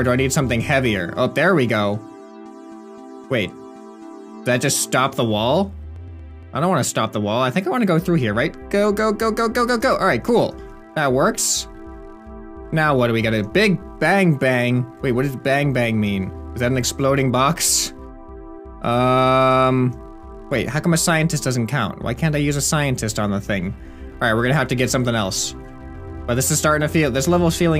do I need something heavier? Oh, there we go. Wait. does that just stop the wall? I don't want to stop the wall. I think I want to go through here, right? Go, go, go, go, go, go, go. All right, cool. That works. Now what do we got? A big bang bang. Wait, what does bang bang mean? Is that an exploding box? Um, wait, how come a scientist doesn't count? Why can't I use a scientist on the thing? All right, we're gonna have to get something else. But this is starting to feel, this level's feeling